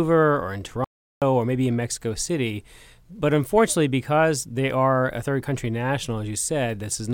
or in Toronto or maybe in Mexico City but unfortunately, because they are a third country national, as you said, this is